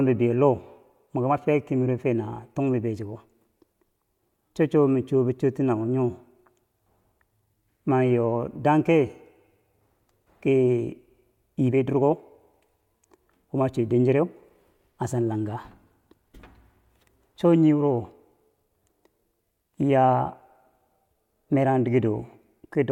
bibuyo mo ki mo fiya kemero fe na tung bibei chuko cho chwo mi cho bi chot ti nawo nyo ma yo dangke ki yibe durko wo ma cho dencherau Hassan Langa choniwuro ya merang dikero ki